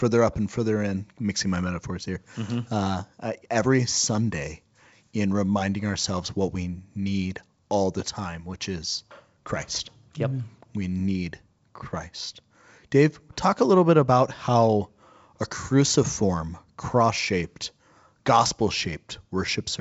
further up, and further in. Mixing my metaphors here. Mm-hmm. Uh, every Sunday, in reminding ourselves what we need all the time, which is Christ. Yep. We need Christ. Dave, talk a little bit about how a cruciform, cross shaped, gospel shaped worship